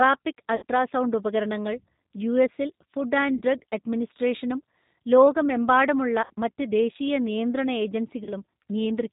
തെറാപ്പിക്ക് ultrasound ഉപകരണങ്ങൾ യുഎസിൽ food and drug അഡ്മിനിസ്ട്രേഷനും ലോകമെമ്പാടുമുള്ള മറ്റ് ദേശീയ നിയന്ത്രണ ഏജൻസികളും നിയന്ത്രിക്കുന്നു.